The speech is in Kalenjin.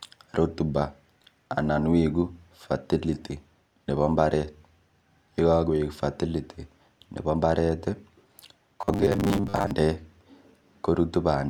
rotuba ana weku fertility nebo mbaret yekakowek fertility nebo mbaret kongemin bandek korutu